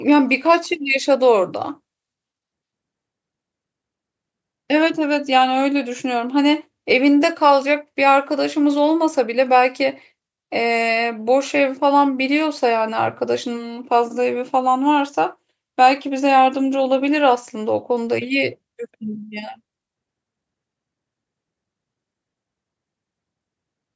yani birkaç yıl yaşadı orada. Evet evet yani öyle düşünüyorum. Hani evinde kalacak bir arkadaşımız olmasa bile belki eee, boş ev falan biliyorsa yani arkadaşının fazla evi falan varsa belki bize yardımcı olabilir aslında o konuda iyi. düşünüyor.